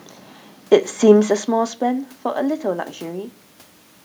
it seems a small spend for a little luxury